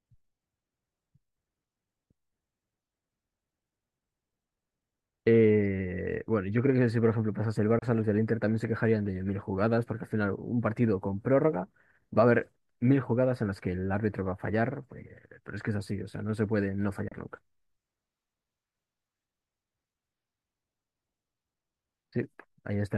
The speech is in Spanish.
Eh, bueno, yo creo que si por ejemplo pasase el Barça, los del Inter también se quejarían de mil jugadas, porque al final un partido con prórroga va a haber mil jugadas en las que el árbitro va a fallar, pues, pero es que es así, o sea, no se puede no fallar nunca. Sí, ahí está